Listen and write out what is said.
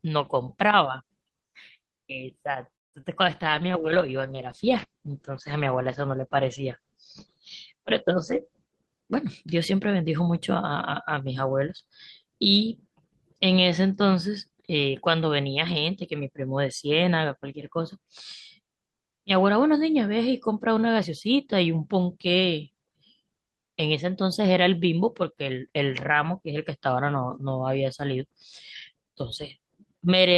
no compraba. Exacto. Entonces, cuando estaba mi abuelo, iban era a fiar. Entonces, a mi abuela eso no le parecía. Pero entonces bueno, Dios siempre bendijo mucho a, a- a mis abuelos. Y en ese entonces, eh, cuando venía gente, que mi primo de Ciénaga, cualquier cosa, mi abuela, bueno, niña, ves y compra una gaseosita y un ponqué. En ese entonces era el Bimbo, porque el, el ramo, que es el que hasta ahora no, no había salido. Entonces,